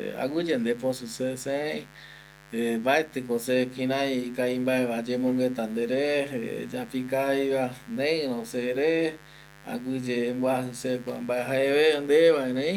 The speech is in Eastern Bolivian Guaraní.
aguiye deposi se sei eh mbaeti ko se kirai ikavimbae va ayemongueta ndere, eyapo ikaviva neiro se re aguiye emboaji se kua mbae nde va erei